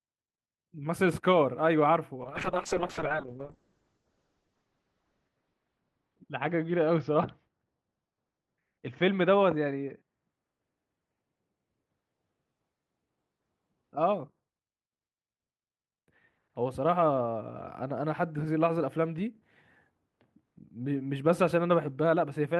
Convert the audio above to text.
مصري سكار ايوه عارفه اخد احسن واحد في العالم اه ده حاجه كبيره قوي صراحه الفيلم دوت يعني اه هو صراحه انا انا لحد هذه اللحظه الافلام دي م- مش بس عشان انا بحبها لا بس هي فعلا